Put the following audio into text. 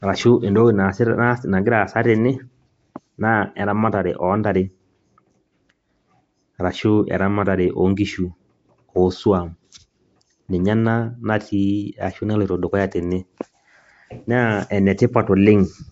arashu entoki nagira aasa tene, naa eramatare ontare. Arashu eramatare onkishu, osuam, ninye ena natii ashu naloito dukuya tene. Naa enetipat oleng